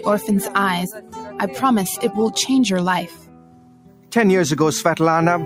orphan's eyes, I promise it will change your life. Ten years ago, Svetlana